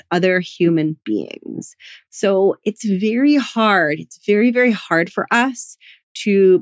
other human beings. So it's very hard. It's very, very hard for us to